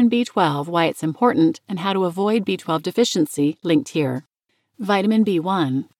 B12 Why It's Important and How to Avoid B12 Deficiency, linked here. Vitamin B1.